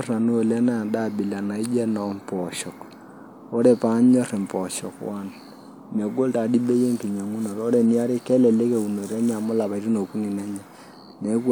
nanu oleng' naa enda abila naa ijio enompoosho, ore paanyorr impoosho one megol taadoi bei enkinying'unoto ore eniare kelelek eunoto enye amu ilapaitin okuni ake ninya neeku